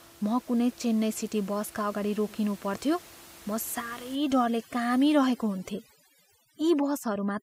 म कुनै चेन्नई सिटी बसका अगाडि रोकिनुपर्थ्यो म सारै डरले कामिरहेको हुन्थेँ। यी बसहरूमा